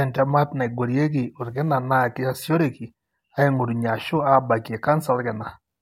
entemat naigorieki olkina na kiasishoreki aingorunyie ashu abaakie canser olkina.